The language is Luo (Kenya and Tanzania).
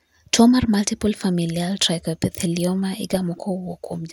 tuo mar multiple familial trichoepithelioma igamo kowuok kuom